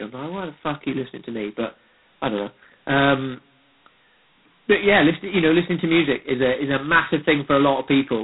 I'm like, why the fuck are you listening to me? But I don't know. Um, but yeah, listening you know listening to music is a is a massive thing for a lot of people,